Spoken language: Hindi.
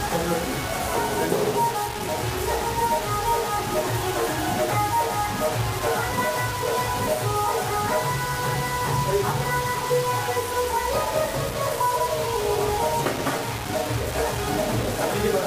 Thank you.